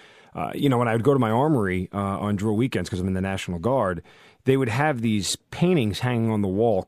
uh, you know, when I would go to my armory uh, on drill weekends because I'm in the National Guard, they would have these paintings hanging on the wall